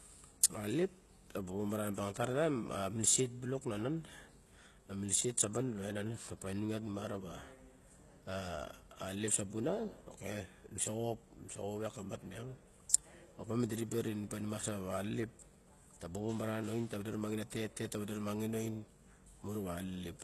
a lelep ta ba bobo maran bang tara taim a miniset sa ban na nan nu ma ra alelep sa bu nan nu sa xop nu sa xop iak ka matmat. Opa madiribe orin nu mas alelep ta bobo maran origen oin ta vade a tet a tet ta vade rumaxin a oin mu ra wa alelep